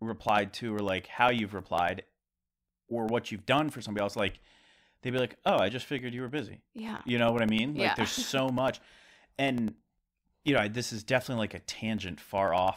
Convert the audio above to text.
replied to or like how you've replied or what you've done for somebody else like they'd be like, "Oh, I just figured you were busy." Yeah. You know what I mean? Like yeah. there's so much and you know, this is definitely like a tangent far off